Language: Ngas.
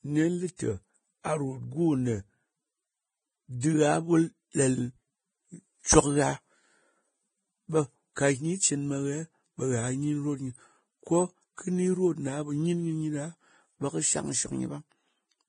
nen lɨ tè a rot go nē dɨ gha ɓul ɗel cok gha. Ɓe ka nyi cɨn mē ghae ɓa nyin rot nyɨ. Ko kɨ ni rot ko ye gha pò nyin kɨnɨ nyi ɗa ɓe kɨ shang shɨk nyi ɓang.